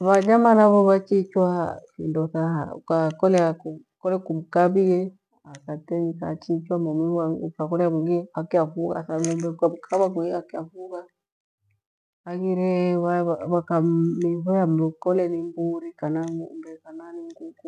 Vanyama navo vakiichwa indo kaha koakolea kukole kumkabhie aghatei ghachiichwa maumivu ukaghole unge akyahugha bhaghire vyaya vyakamnibhaya mnukole ni mburi kana ng'umbe kana nguku